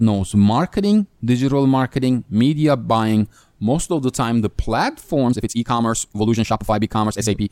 knows marketing, digital marketing, media buying, most of the time the platforms, if it's e-commerce, Volusion, Shopify, BigCommerce, mm-hmm. SAP,